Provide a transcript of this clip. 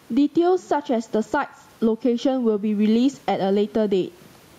details such as the site's location will be released at a later date